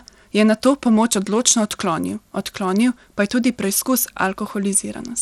je nato pomoč odločno odklonil, odklonil pa je tudi preizkus alkoholiziranosti.